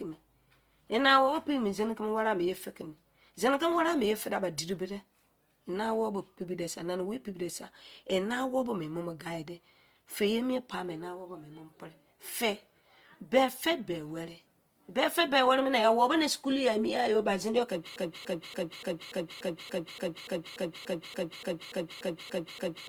kumo, ene awobo pai zine keme ware mo iye fe kumo zine keme ware amu iye fe de ba dri bode. Ene wobo pepi de se nana wei ene wobo emomo guide feye mien paimo ene wobo preye fe, be fe, awobo ne schoola emi yan-yo ba zine yo ke miyan